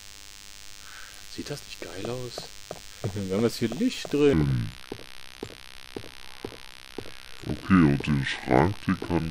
Sieht das nicht geil aus? wir haben jetzt hier Licht drin. Okay, und den Schrank, den kann,